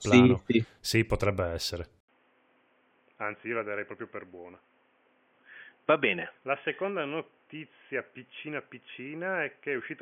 Batplano. Sì, sì. sì, potrebbe essere. Anzi, io la darei proprio per buona. Va bene. La seconda notizia piccina piccina è che è uscito